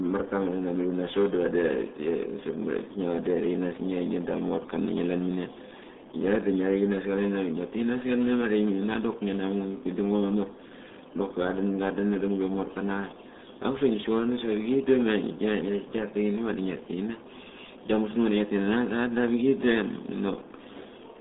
ammarka ma mithuna sot da vadi thi te same nge vadi thai kana sangnge vadi amoroka na nge chalan mania. Ia da ngia tihik kana sa chalan avik. Ngia tik kana sa cha chalan avik ma athaimini cha doki ngia na mu ngi pindam ga mamar, doki cha dun. cha dun. cha dung be ia amorka na cha. Auk sa ngi sun nas avi chai da ma nge gia tachi ni ma vadi ngia ti china, gi musnung vadi ngia tik kana nanget a da vi chai dam inok